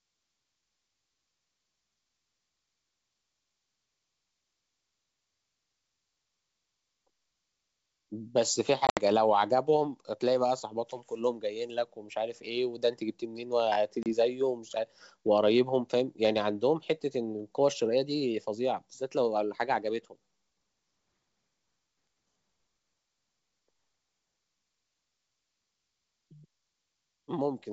بس في حاجة لو عجبهم هتلاقي بقى صحباتهم كلهم جايين لك ومش عارف ايه وده انت جبتيه منين وهاتلي زيه ومش عارف وقرايبهم فاهم يعني عندهم حتة ان القوة الشرائية دي فظيعة بالذات لو الحاجة عجبتهم ممكن